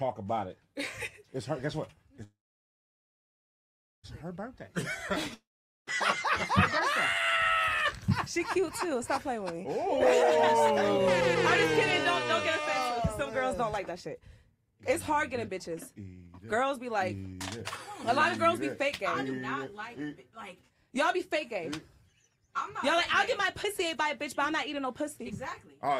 Talk about it. it's her. Guess what? It's her birthday. She cute too. Stop playing with me. I'm just kidding. Don't don't get offended. Some girls don't like that shit. It's hard getting bitches. Girls be like, a lot of girls be fake gay. I do not like like. Y'all be fake gay. I'm not. Y'all like, I'll get my pussy ate by a bitch, but I'm not eating no pussy. Exactly. Oh